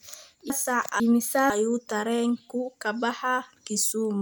imisa saac ayuu tareenku ka baxaa kisumu?